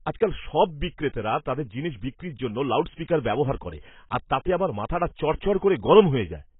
আজকাল সব বিক্রেতারা তাদের জিনিস বিক্রির জন্য লাউডস্পিকার ব্যবহার করে আর তাতে আমার মাথাটা চড়চড় করে গরম হয়ে যায়।